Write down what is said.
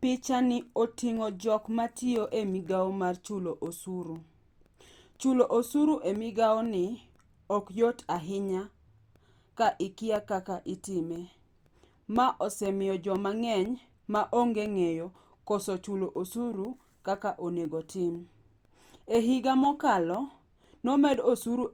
Pichani oting'o jokma tiyo migao mar chulo osuru. Chulo osuru e migao ni okyot ahinya ka ikia kaka itime. Ma osemiyo jomang'eny maonge ng'eyo koso chulo osuru kaka onego tim. E higa mokalo, nomed osuru